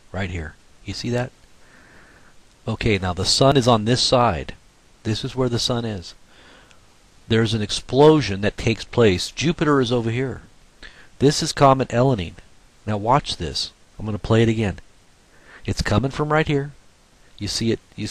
right here. You see that? Okay, now the sun is on this side. This is where the sun is. There's an explosion that takes place. Jupiter is over here. This is Comet Elenin. Now watch this. I'm going to play it again. It's coming from right here. You see it you